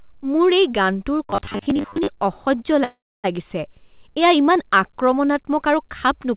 মোৰ এই গানটোৰ কথাখিনি শুনি অসহ্য লাগিছে। এয়া ইমান আক্ৰমণাত্মক আৰু খাপ